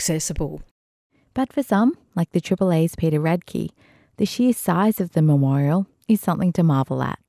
inaccessible. But for some, like the AAA's Peter Radke, the sheer size of the memorial is something to marvel at.